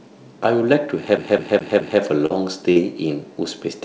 I Would like to Have A Long stay in Uzbekistan